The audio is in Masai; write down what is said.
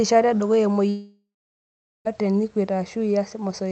toorishat edukuya emoyian, tenikwet aashu ias masoesi.